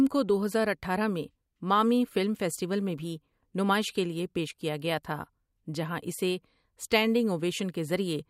کو دو ہزار اٹھارہ مٰیں مامی فلم فیسٹیول میں بھی نمائش کے لیے پیش کیا گیا تھا جہاں اسے اسٹنڈنگ اوویشن کے ذریعے